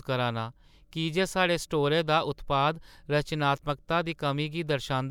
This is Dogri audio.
करा ना आं की जे साढ़े स्टोरै दा उत्पाद रचनात्मकता दी कमी गी दर्शांदा